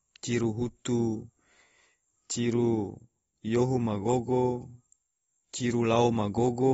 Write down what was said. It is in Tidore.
ciru hutu, ciru yohu ma gogo, ciru lao ma gogo